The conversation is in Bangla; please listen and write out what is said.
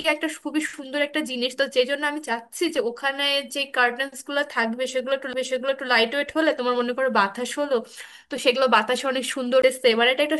একটা খুবই সুন্দর একটা জিনিস তো যে জন্য আমি চাচ্ছি যে ওখানে যে কার্টেন্স গুলো থাকবে সেগুলো একটু লাইট ওয়েট হলে তোমার মনে করো বাতাস হলো তো সেগুলো বাতাসে অনেক সুন্দর উঠতেছে এবার এটা একটা